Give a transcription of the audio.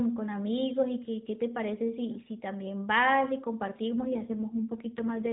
con amigos. ¿Y que- qué te parece si, si también vas y compartimos y hacemos un poquito más de